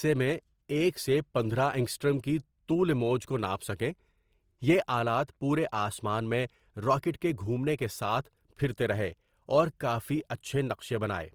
میں ۱ سے ۱۵ انگسٹرم کی طول موج کو ناپ سکیں یہ آلات پورے آسمان میں راکٹ کے گھومنے کے ساتھ پھرتے رہے اور کافی اچھے نقشے بنائے.